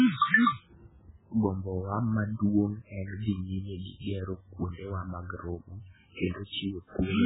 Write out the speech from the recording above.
Gombowa maduong' en dhi nyime gi gero kuondewa mag romo kendo chiwo thuolo